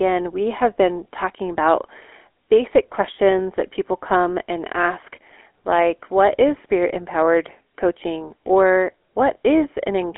again. We have been talking about basic questions that people come and ask, like what is spirit empowered coaching or what is an